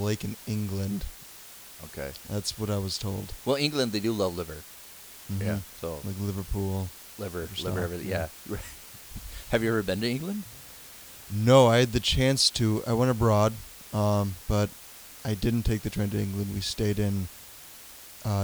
lake in England. Okay. That's what I was told. Well, England they do love liver. Mm-hmm. Yeah. So like Liverpool. Liver, liver, everything. Yeah. Have you ever been to England? No, I had the chance to. I went abroad, um, but I didn't take the train to England. We stayed in uh,